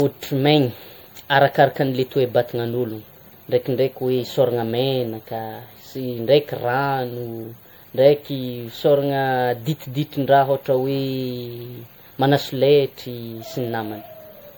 hôditry mainy, arakaraka ny toe-batana an'olo, ndrekindreky hoe hosôrana menaka, ndreky rano, ndreky ditiditin-draha ohatra hoe manasy lite sy ny namany.